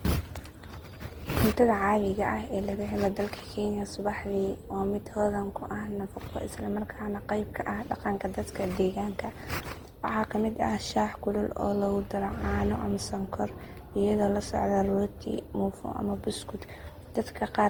Cuntada caadiga ah ee laga helo dalka kenya subaxdii waa mid hodan ku ah nafaqo isla markaana qayb ka ah dhaqanka dadka deegaanka. Waxaa ka mid ah shaah kulul oo lagu daro caano ama sonkor iyadoo la socda rooti, muufo ama buskud. Dadka qaar